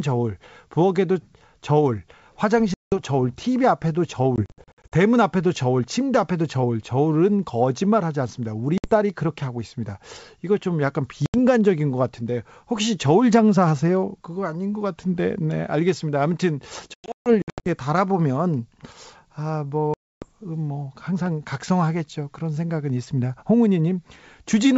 저울, 부엌에도 저울, 화장실에도 저울, TV 앞에도 저울, 대문 앞에도 저울, 침대 앞에도 저울, 저울은 거짓말 하지 않습니다. 우리 딸이 그렇게 하고 있습니다. 이거 좀 약간 비인간적인 것 같은데, 혹시 저울 장사 하세요? 그거 아닌 것 같은데, 네, 알겠습니다. 아무튼, 저울을 이렇게 달아보면, 아, 뭐, 뭐 항상 각성하겠죠. 그런 생각은 있습니다. 홍은희님 주진우